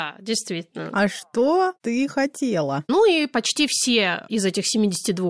действительно. А что ты хотела? Ну и почти все из этих 72%